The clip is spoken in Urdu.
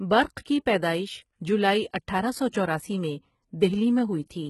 برق کی پیدائش جولائی اٹھارہ سو چوراسی میں دہلی میں ہوئی تھی ۔